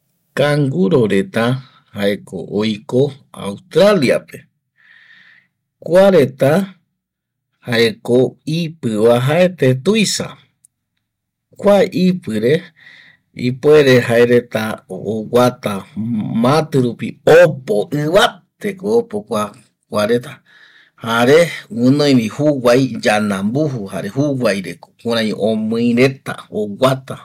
Canguro reta jae ko oiko Australia pe kua reta jaeko ipi uajaete tuisa kua ipire ipuere jaereta oguata mati rupi opo ibate ko opo kuareta jare guinoi vi juguai yananbuju jare juguai reko kurai omii reta oguata